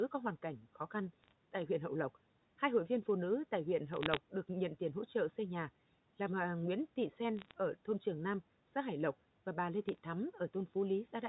có hoàn cảnh khó khăn tại huyện Hậu Lộc. Hai hội viên phụ nữ tại huyện Hậu Lộc được nhận tiền hỗ trợ xây nhà là bà Nguyễn Thị Sen ở thôn Trường Nam, xã Hải Lộc và bà Lê Thị Thắm ở thôn Phú Lý, xã Đại